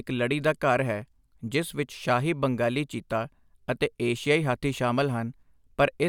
ਇੱਕ ਲੜੀ ਦਾ ਘਰ ਹੈ, ਜਿਸ ਵਿੱਚ ਸ਼ਾਹੀ ਬੰਗਾਲੀ ਚੀਤਾ ਅਤੇ ਏਸ਼ੀਆਈ ਹਾਥੀ ਸ਼ਾਮਲ ਹਨ, ਪਰ ਇਸ